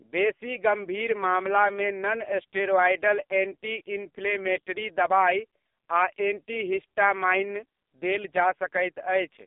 बेसी गम्भीर मामलामे नॉनस्टेरॉयडल एंटी इंफ्लेमेटरी दबाइ आ एंटीहिस्टामाइन देल जा सकैत अछि।